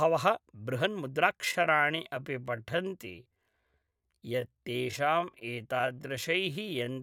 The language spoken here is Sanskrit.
बहवः बृहन्मुद्राक्षराणि अपि पठन्ति, यत् तेषाम् एतादृशैः